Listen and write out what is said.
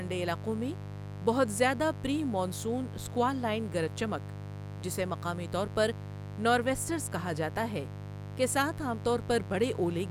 ٹھنڈے علاقوں میں بہت زیادہ pre monsoon squall line گرج چمک، جسے مقامی طور پر'نور ویسٹرز' کہا جاتا ہے، کے ساتھ عام طور پر بڑے اولے